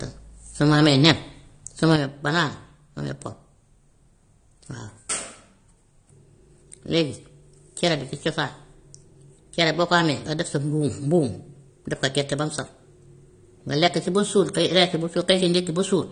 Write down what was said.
su ma amee nen, su ma amee banaana, su ma amee pom, waaw. Léegi cere bi si cosaan, cere boo ko amee nga def sa mbuum mbuum def ko gerte ba mu saf nga lekk ci ba suur, xëy lekk ba suur, xëy si ndékki ba suur